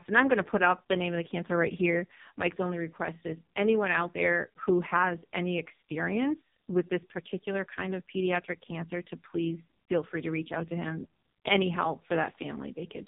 and I'm going to put up the name of the cancer right here. Mike's only request is anyone out there who has any experience with this particular kind of pediatric cancer to please feel free to reach out to him. Any help for that family they could